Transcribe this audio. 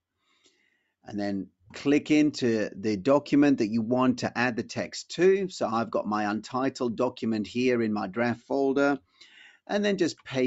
and then click into the document that you want to add the text to. So I've got my untitled document here in my draft folder, and then just paste